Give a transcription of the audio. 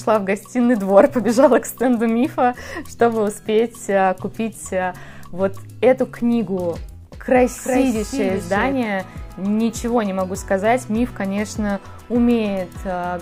зашла в гостиный двор, побежала к стенду мифа, чтобы успеть э, купить э, вот эту книгу. Красивейшее издание, ничего не могу сказать. Миф, конечно, умеет э,